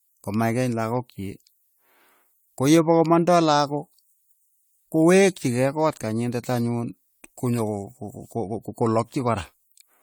koma ikeeny lakok chiik, ko ya po komandai lakok, ko wekchi kei koot ka nyindet anyun ko nyo ko- ko- ko kolakchi kora,